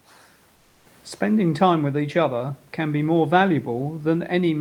Spending time with each other can be more valuable than any